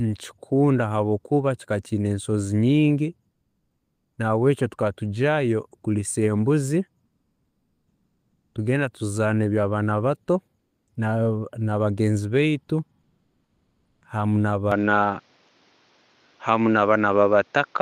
ninkikunda habwokuba kikaba kiine ensozi nyingi, nahabwekyo tukaba tujyaayo kuliisa embuzi, tugenda tuzaana ebya'abaana abato, nabagenzi baitu hamu baabataka,